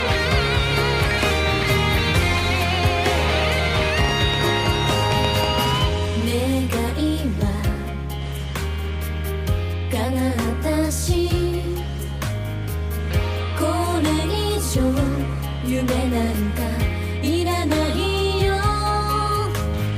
か私これ以上夢なんかいらないよ